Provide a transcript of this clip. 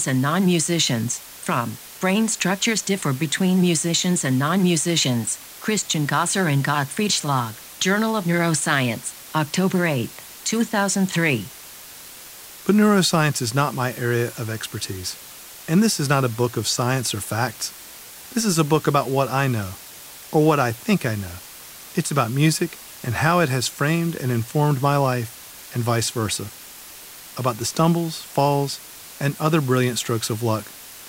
and non musicians. From brain structures differ between musicians and non musicians, Christian Gaser and Gottfried Schlaug, Journal of Neuroscience, October 8, 2003. But neuroscience is not my area of expertise. And this is not a book of science or facts. This is a book about what I know, or what I think I know. It's about music and how it has framed and informed my life, and vice versa. About the stumbles, falls, and other brilliant strokes of luck